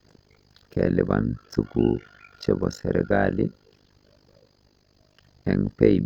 kelupan tuguuk che bo serikali en [paybil]